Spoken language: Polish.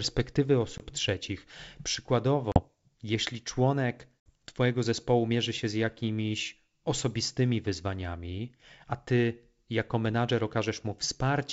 perspektywy osób trzecich. Przykładowo, jeśli członek Twojego zespołu mierzy się z jakimiś osobistymi wyzwaniami, a Ty jako menadżer okażesz mu wsparcie,